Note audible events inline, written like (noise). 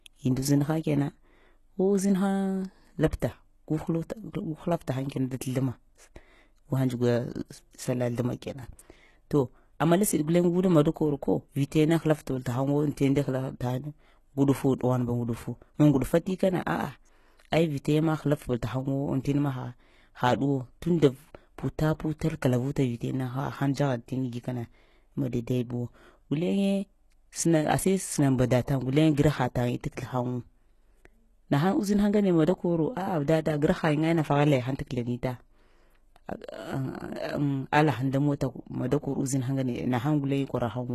gi nda uzinha kena-uzinhaa labtaa gu-hulu't gu həlaft'tahəŋ kən dat zləma gu həŋ dzugwa sallah zləma kena to amma lasiɗ guləŋgu mada-kor-koo vitayana hələfəb'ta həŋwo aŋtene da həltahən nguɗufu ɗughwarib ngudufu-nguɗufati kəna a'a ai vitaya ma həlaf bol təhəŋ wo antene-mahaɗuwo tun'nda puta-putal kəlavuta vitayana həhən dzagha'nt gi kəna maa-daidai-bu guleŋee sənŋ a səe sənaŋb daatang guleŋ graha-ta ŋe't’ kəzlhŋ-wo, na həŋ uzinha nganee maa-dakoro a'a dada grahaayiŋ nafa ghala-ya haŋfa ta kəzlanita (hesitation) ala həŋ daŋ mota maa-da-kor uzinha ŋane naheŋ guleŋ kor həŋwo